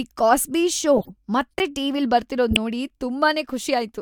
Cosby Show"" ಮತ್ತೆ ಟಿ.ವಿ.ಲ್ ಬರ್ತಿರೋದ್ ನೋಡಿ ತುಂಬಾನೇ ಖುಷಿ ಆಯ್ತು."